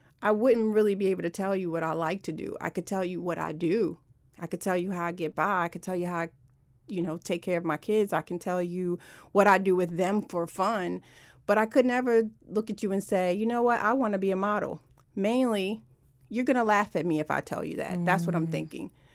I wouldn't really be able to tell you what I like to do. I could tell you what I do. I could tell you how I get by. I could tell you how I you know, take care of my kids. I can tell you what I do with them for fun. But I could never look at you and say, you know what, I want to be a model. Mainly, you're going to laugh at me if I tell you that. Mm. That's what I'm mm. thinking.